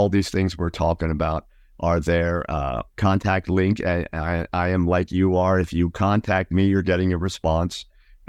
these things we're talking about are there. Uh, contact link. I, I, I, am like you are. If you contact me, you're getting a response